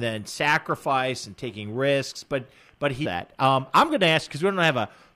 then sacrifice and taking risks. But but he that. Um, I'm going to ask because we don't have a